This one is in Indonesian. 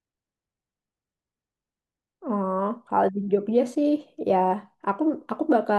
Oh, kalau di Jogja sih, ya aku aku bakal